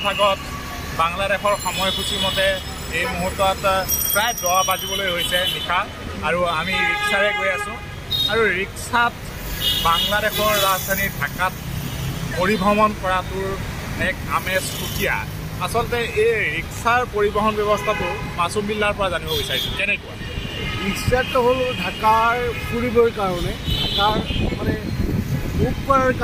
ভাগত বাংলাদেশৰ সময়সূচীমতে এই মুহূৰ্তত প্ৰায় দহ বাজিবলৈ হৈছে নিশা আৰু আমি ৰিক্সাৰে গৈ আছোঁ আৰু ৰিক্সাত বাংলাদেশৰ ৰাজধানী ঢাকাত পৰিভ্ৰমণ কৰাটোৰ এক আমেজ সুকীয়া আচলতে এই ৰিক্সাৰ পৰিবহণ ব্যৱস্থাটো মাছুম বিল্লাৰ পৰা জানিব বিচাৰিছোঁ কেনেকুৱা ৰিক্সাটো হ'ল ঢাকাৰ ফুৰিবৰ কাৰণে ঢাকাৰ মানে বুক কৰাৰ